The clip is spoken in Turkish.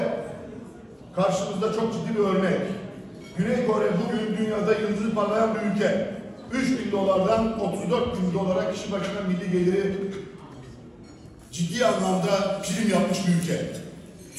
karşımızda çok ciddi bir örnek. Güney Kore bugün dünyada yıldızı parlayan bir ülke. 3 bin dolardan 34 bin dolara kişi başına milli geliri ciddi anlamda prim yapmış bir ülke.